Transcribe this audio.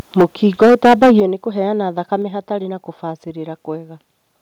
Mũkingo ũtambagio nĩ kũheana thakame hatarĩ na gũbacĩrĩra kwega.